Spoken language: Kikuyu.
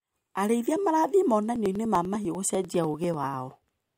Arĩithia marathiĩ monanioinĩ ma mahiũ gũcenjia ũgĩ wao.